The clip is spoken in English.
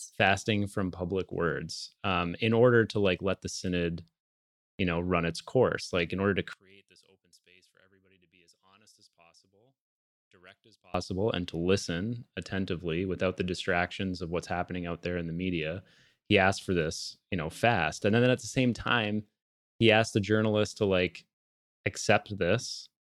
Fasting from public words um, in order to like let the Synod you know run its course like in order to create this open space for everybody to be as honest as possible direct as possible and to listen attentively without the distractions of what's happening out there in the media. He asked for this, you know, fast. And then at the same time, he asked the journalist to like accept this